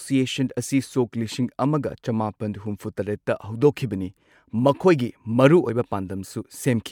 Association ꯑꯁꯤ ꯁꯣꯛ ꯂꯤꯁꯤꯡ ꯑꯃꯒ ꯆꯃꯥꯄꯟ ꯍꯨꯝꯐꯨꯇꯔꯦꯠꯇ ꯍꯧꯗꯣꯛꯈꯤꯕꯅꯤ ꯃꯈꯣꯏꯒꯤ ꯃꯔꯨꯑꯣꯏꯕ ꯄꯥꯟꯗꯝꯁꯨ ꯁꯦꯝꯈꯤ꯫